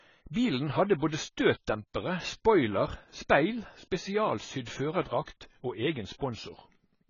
Bilen hadde både støtdempere, spoiler, speil, spesialsydd førerdrakt og egen sponsor.